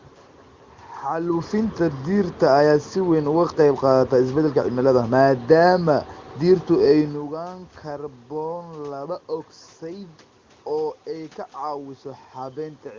Xaalufinta dhirta ayaa si weyn uga qayb qaadata isbeddelka cimilada, maadaama dhirtu ay nuugaan kaarboon laba ogsaydh oo ay ka caawiso habaynta